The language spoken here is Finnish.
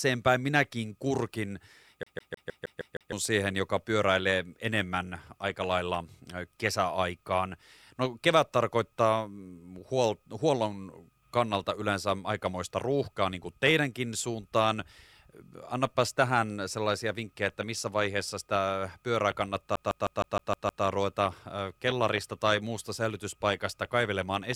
päin minäkin kurkin ja siihen, joka pyöräilee enemmän aika lailla kesäaikaan. No kevät tarkoittaa huol- huollon kannalta yleensä aikamoista ruuhkaa niin kuin teidänkin suuntaan annapas tähän sellaisia vinkkejä, että missä vaiheessa sitä pyörää kannattaa ruveta kellarista tai muusta säilytyspaikasta kaivelemaan